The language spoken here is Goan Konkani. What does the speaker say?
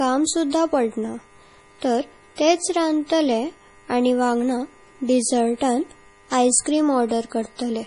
काम सुद्धा पडना। तर तेच राताले आनी वंगडा डेजर्टान आइस क्रीम ऑर्डर करतले।